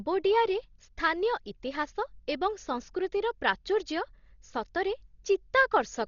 କାମ୍ବୋଡିଆରେ ସ୍ଥାନୀୟ ଇତିହାସ ଏବଂ ସଂସ୍କୃତିର ପ୍ରାଚୁର୍ଯ୍ୟ ସତରେ ଚିତ୍ତାକର୍ଷକ!